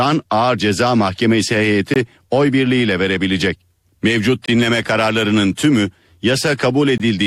Ağır Ceza Mahkemesi heyeti oy birliğiyle verebilecek. Mevcut dinleme kararlarının tümü yasa kabul edildiğinde